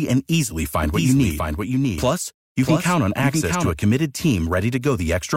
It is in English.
and easily find what you need. Plus, you can count on access to a committed team ready to go the extra